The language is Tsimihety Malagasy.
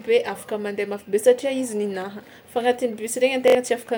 be afaka mandeha mafy be satria izy ninaha fa agnatin'ny bus regny an-tegna tsy afaka